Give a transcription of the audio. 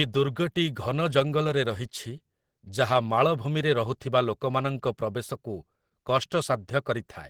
ଦୁର୍ଗଟି ଘନ ଜଙ୍ଗଲରେ ରହିଛି ଯାହା ମାଳଭୂମିରେ ରହୁଥିବା ଲୋକମାନଙ୍କ ପ୍ରବେଶକୁ କଷ୍ଟସାଧ୍ୟ କରିଥାଏ ।